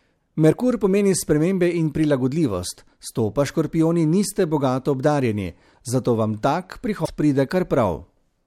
Merkur pomeni spremembe in prilagodljivost, s to pa škorpijoni niste bogato obdarjeni, zato vam tak prihod pride kar prav.